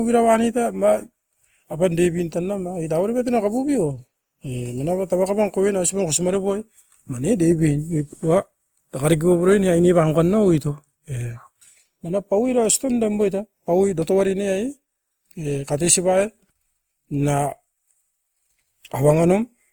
bira wan niita mai apande bintan nam nanga itabirabai tana kapubio, e manabu tawakapan kobin asibo kosingareboi mani devin oit era takarikoa purain auniba. Dake riki pau puraine aineban konnou itou, e manap pao raistun dan moita paui datuiranoi a- e e katoisipai na awanga nam